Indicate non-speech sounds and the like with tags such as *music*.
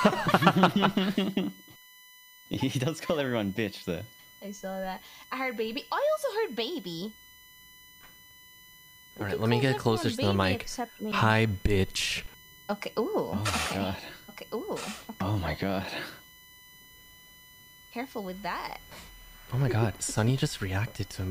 *laughs* he does call everyone bitch, though. I saw that. I heard baby. I also heard baby. All right, let me get closer to the mic. Hi, bitch. Okay. Ooh. Oh okay. my god. Okay. Ooh. Okay. Oh my god careful with that. Oh my god, Sonny just reacted to